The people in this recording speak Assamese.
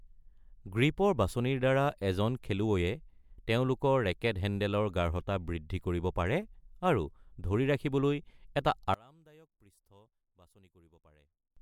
গ্ৰিপৰ বাছনিৰ দ্বাৰা এজন খেলুৱৈয়ে তেওঁলোকৰ ৰেকেট হেণ্ডেলৰ গাঢ়তা বৃদ্ধি কৰিব পাৰে আৰু ধৰি ৰাখিবলৈ এটা আৰামদায়ক পৃষ্ঠ বাছনি কৰিব পাৰে।